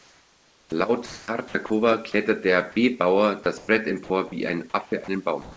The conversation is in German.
Laut Tartakower klettert der b-Bauer das Brett empor wie ein Affe einen Baum.